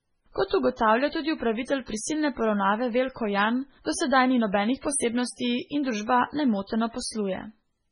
Kot ugotavlja tudi upravitelj prisilne poravnave Veljko Jan, do sedaj ni nobenih posebnosti in družba nemoteno posluje.